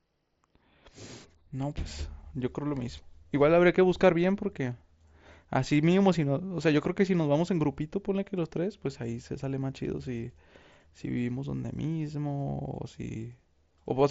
no, pues yo creo lo mismo. Igual habría que buscar bien porque así mínimo, si no, o sea, yo creo que si nos vamos en grupito, ponle que los tres, pues ahí se sale más chido si, si vivimos donde mismo o si... O, o